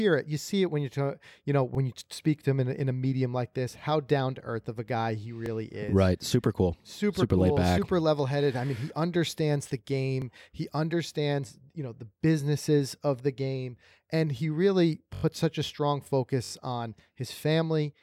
hear it, you see it when you talk, you know when you speak to him in a, in a medium like this, how down to earth of a guy he really is. Right, super cool, super, super cool, laid back, super level headed. I mean, he understands the game. He understands you know the businesses of the game, and he really puts such a strong focus on his family